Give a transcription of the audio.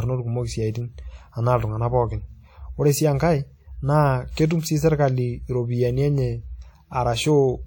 lbarot kumok ilkasin anaa ltungana pookin, ore sii enkae naa ketum sii sirikali iropiyiani enye arashu